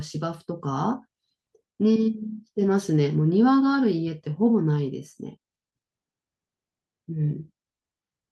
芝生とかね、してますね。もう庭がある家ってほぼないですね。うん。